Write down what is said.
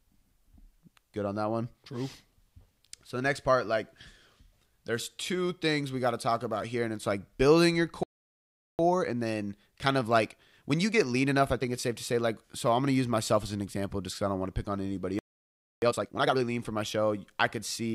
Good on that one. True. So the next part, like there's two things we got to talk about here, and it's like building your core and then kind of like when you get lean enough, I think it's safe to say, like, so I'm going to use myself as an example just because I don't want to pick on anybody else. Like, when I got really lean for my show, I could see